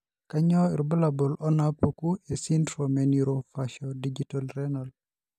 Kainyio irbulabul onaapuku esindirom eNeurofaciodigitorenal?